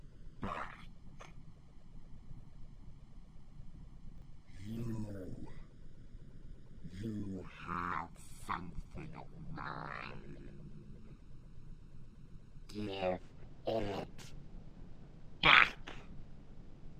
back. You. You have something of mine. Give it back.